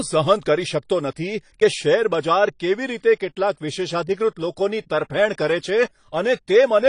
સહન કરી શકતો નથી કે શેરબજાર કેવી રીતે કેટલાક વિશેષાધિકૃત લોકોની તરફેણ કરે છે અને તે મને